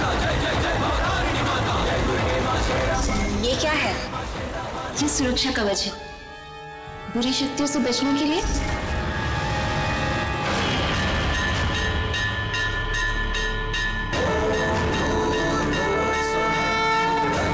ये सुरक्षा कवच है बुरी शक्तियों से बचने के लिए